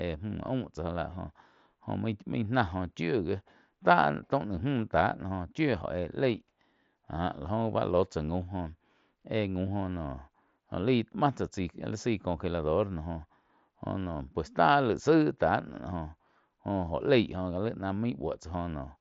éj mju aím tsá já láh jóh main-main náh jóh chíh gí táh taum naih müh táh oh chíu óh éh leíh áh la joh báh lóh tsá gaum éh jaum joh noh jó laih máh tsá chái lí zái congelador joh noh pues táh gí lái zaí táh jó-jó joh leig, náh maín bou tsáh jóh